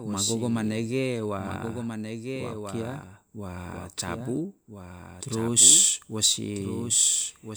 wo si magogo manege wa- wa o kia wa cabu, trus wo